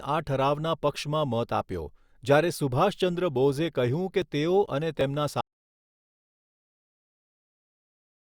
આ ઠરાવના પક્ષમાં મત આપ્યો જ્યારે સુભાષ ચંદ્ર બોઝે કહ્યું કે તેઓ અને તેમના મતદાન